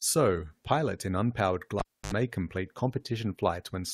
So, pilots in unpowered gliders may complete competition flights when some